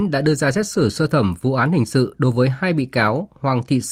đã đưa ra xét xử sơ thẩm vụ án hình sự đối với hai bị cáo Hoàng Thị Sơn